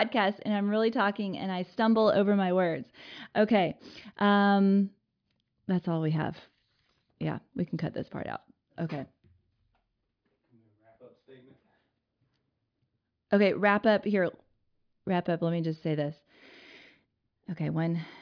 podcast and I'm really talking and I stumble over my words. Okay. Um, that's all we have. Yeah, we can cut this part out. Okay. Okay, wrap up here. Wrap up. Let me just say this. Okay, one,